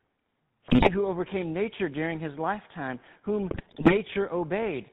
He who overcame nature during his lifetime, whom nature obeyed,